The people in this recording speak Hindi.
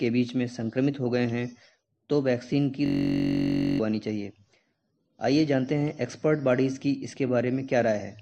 के बीच में संक्रमित हो गए हैं तो वैक्सीन की लगवानी चाहिए आइए जानते हैं एक्सपर्ट बॉडीज़ की इसके बारे में क्या राय है